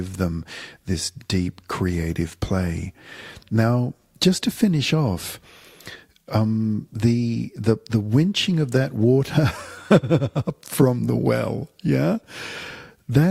them this deep creative play now just to finish off um, the the the winching of that water up from the well yeah that